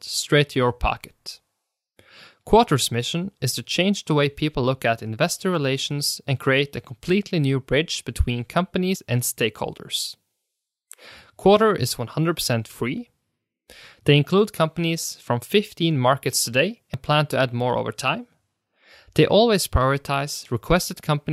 straight to your pocket. Quartr's mission is to change the way people look at investor relations and create a completely new bridge between companies and stakeholders. Quartr is 100% free they include companies from 15 markets today and plan to add more over time. They always prioritize requested